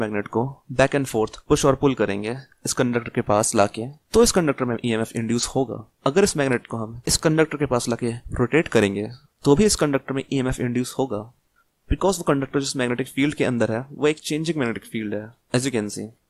magnet को back and forth push और pull करेंगे इस कंडक्टर के पास लाके तो इस कंडक्टर में ईएमएफ e इंड्यूस होगा अगर इस मैग्नेट को हम इस कंडक्टर के पास लाके रोटेट करेंगे तो भी इस कंडक्टर में ईएमएफ e इंड्यूस होगा बिकॉज वो कंडक्टर जिस मैग्नेटिक फील्ड के अंदर है वो एक चेंजिंग मैग्नेटिक फील्ड है एज यू कैन सी